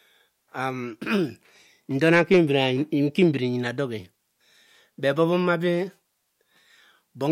Am--mmm- ndonna nkir mbira nki mbiri nyina dohk-e bhe bọwọm ma bi bong